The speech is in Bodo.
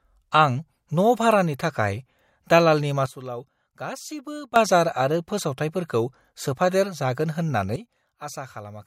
आं न' भारानि थाखाय दालालनि मासुलाव गासिबो बाजार आरो फोसावथाइफोरखौ सोफादेर जागोन होन्नानै आसा खालामाखैमोन।